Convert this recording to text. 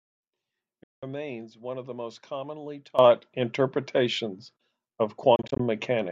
It remains one of the most commonly taught interpretations of quantum mechanics.